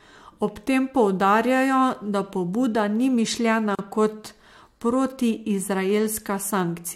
Ob tem poudarjajo, da pobuda ni mišljena kot protiizraelska sankcija.